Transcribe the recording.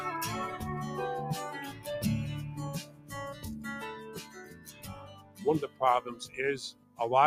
One of the problems is a lot